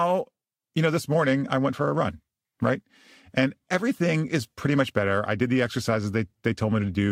you know, this morning I went for a run, right? And everything is pretty much better. I did the exercises they, they told me to do.